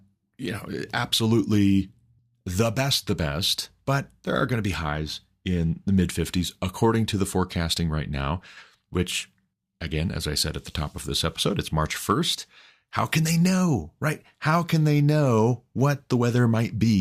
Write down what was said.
you know, absolutely the best, the best, but there are going to be highs in the mid 50s, according to the forecasting right now, which, again, as I said at the top of this episode, it's March 1st. How can they know, right? How can they know what the weather might